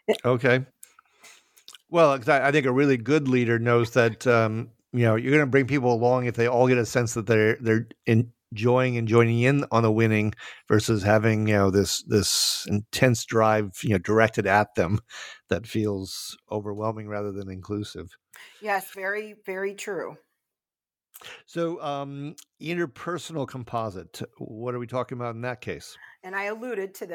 Okay. Well, I think a really good leader knows that um, you know you're going to bring people along if they all get a sense that they're they're enjoying and joining in on the winning versus having you know this this intense drive you know directed at them that feels overwhelming rather than inclusive. Yes, very very true. So, um, interpersonal composite, what are we talking about in that case? And I alluded to